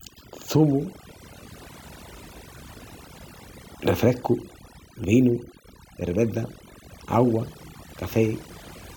Çumu, refrescu, vinu, cerveza, augua, café